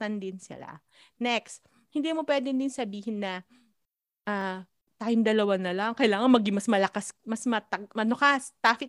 din sila. Next, hindi mo pwede din sabihin na uh, tayong dalawa na lang. Kailangan maging mas malakas, mas matag, ano ka, tough it